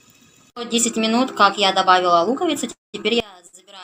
10 минут, как я добавила луковицу, теперь я забираю